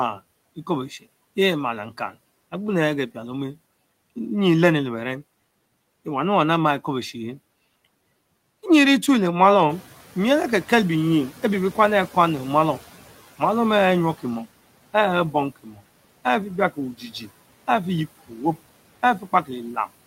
maa elewobeche yes amaa lankan agbenu agepian le omen enyje elenme leh beren, wamuwanu ama ekur beche eye, enfie vietsue le maalom miet akekel bienyin an bee kwane kwan le mualons, mustom ehh nyorkimom chh boner mom els efepiaki wujijie, ahh efie yebkowop ehh fiekpakilelam